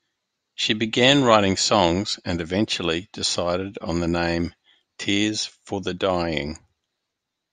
She began writing songs and eventually decided on the name Tears for the Dying.